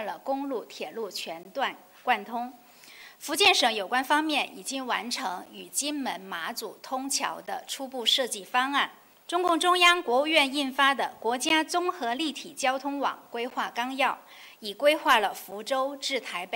了公路、铁路全段贯通。福建省有关方面已经完成与金门、马祖通桥的初步设计方案。中共中央、国务院印发的《国家综合立体交通网规划纲要》已规划了福州至台